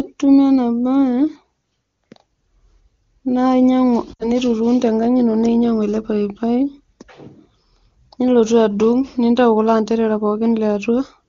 tenetumi enabae naa inyangu, tenitutum tenkaji ino na inyangu ele paipai nilotu adung, nintau kulo anderera pookin liatua,